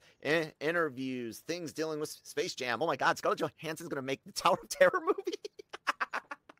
in- interviews, things dealing with Space Jam. Oh my God, Scarlett Johansson's going to make the Tower of Terror movie.